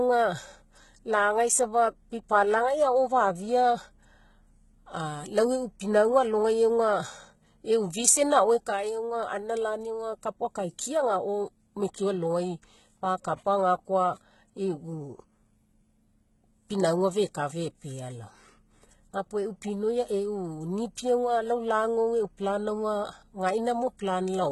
auga, lagai safa pipalagai ao fafia lau e'u pinauga alogai auga, e'u vision ao ekae auga anina lani auga kapa ao akaikia agao mekeo alogai fakapa ga koa e'u, pinauga feka fepea laoma. Ga puo e'u pinoi auga e'u nipi lau lagu e'u plan auga gaina mo plan